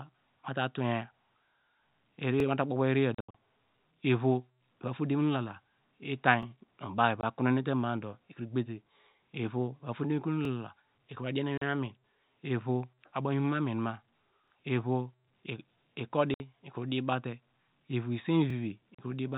mata tuweya iriyor mate kpokpo iri yordo ivo vra side mu igala itany nu bow iva kono hinete ma do ikro gbete ivo iva tode mu ekon ulala ikro vadiande mu ivom amin wo ikodi ikro fibate ivo isen vivi ikro di